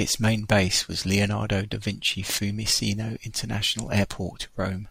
Its main base was Leonardo da Vinci-Fiumicino International Airport, Rome.